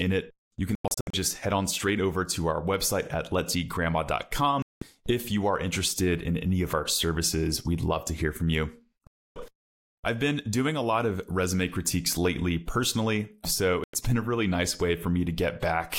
in it. You can also just head on straight over to our website at letseatgrandma.com if you are interested in any of our services. We'd love to hear from you. so, I've been doing a lot of resume critiques lately personally, so it's been a really nice way for me to get back